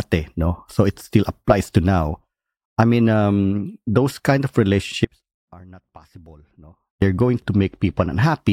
dati, no? So it still applies to now. I mean, um, those kind of relationships They're going to make people unhappy,